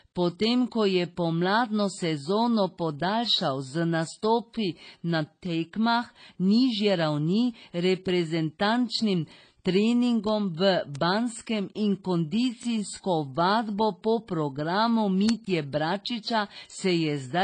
Potem ko je pomladno sezono podaljšal z nastopi na tekmah nižje ravni, reprezentančnim treningom v Banskem in kondicijsko vadbo po programu Mitje Bračiča, se je zdaj